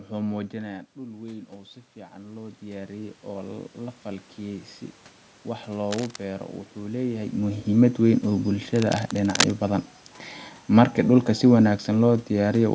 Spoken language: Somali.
oo muujinaya dhul weyn oo si fiican loo diyaariyey oo loo falkiyay si wax loogu beero, wuxuu leeyahay muhiimad weyn oo bulshada u ah dhinacyo badan. Marka dhul si wanaagsan loo diyaariyo,